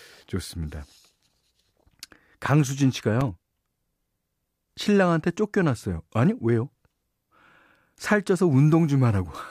좋습니다. 강수진 씨가요. 신랑한테 쫓겨났어요. 아니, 왜요? 살쪄서 운동 좀 하라고.